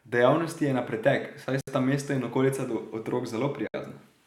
Dejavnosti je na pretek, saj sta mesto in okolica do otrok zelo prijazna.